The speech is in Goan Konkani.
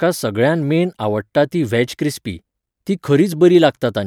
सगळ्यांत मेन आवडटा ती व्हॅज क्रिस्पी, ती खरीच बरी लागता तांची.